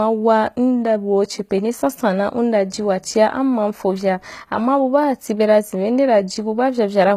mma waa nda weu chepeni sansa’a na ndaji buachia amma nfo vya, amma bu baati bena zenbe nde ra ji bu baa vyavya ra